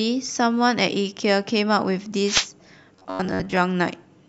someone at Ikea came up with this on a drunk night